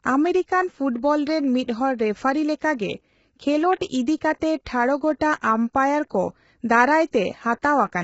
American football ᱨᱮᱱ ᱢᱤᱫ ᱦᱚᱲ ᱨᱮᱯᱷᱟᱨᱤ ᱞᱮᱠᱟ ᱜᱮ ᱠᱷᱮᱞᱳᱰ ᱤᱫᱤ ᱠᱟᱛᱮ ᱴᱷᱟᱲᱜᱚᱴᱟ ᱟᱢᱯᱟᱭᱟᱨᱠᱚ ᱫᱟᱨᱟᱭ ᱛᱮ ᱦᱟᱛᱟᱣ ᱟᱠᱟᱱᱟ